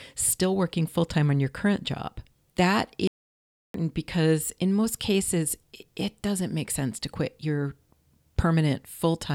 still working full time on your current job? That is important because in most cases, it doesn't make sense to quit your permanent full